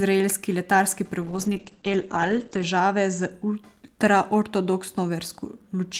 izraelski letalski prevoznik El Al težave z ultraortodoksno versko